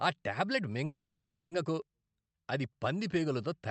ఆ టాబ్లెట్ మింగకు. అది పంది పేగులతో